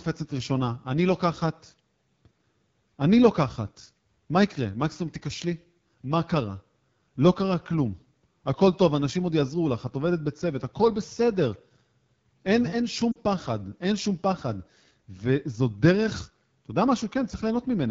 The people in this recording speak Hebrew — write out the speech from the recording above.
קופצת ראשונה, אני לוקחת. לא אני לוקחת, מה יקרה? מקסימום תיכשלי? מה קרה? לא קרה כלום. הכל טוב, אנשים עוד יעזרו לך, את עובדת בצוות, הכל בסדר. אין, נכון. אין שום פחד, אין שום פחד. וזו דרך, אתה יודע משהו? כן, צריך ליהנות ממנה.